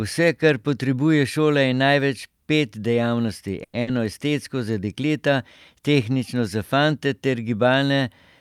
Vse, kar potrebuje šola, je največ pet dejavnosti, eno estetsko za dekleta, tehnično za fante ter gibalne